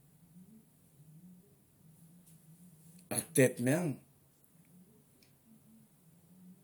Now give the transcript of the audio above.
A tet miang